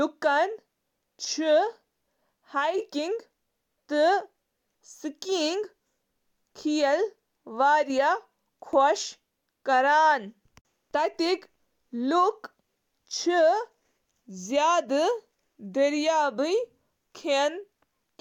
احترام تہٕ